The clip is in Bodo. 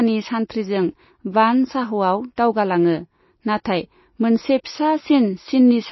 सान्थ्रिजों बान चाअ'आव दावगालाङो, नाथाय मोनसे फिसासिन चिनी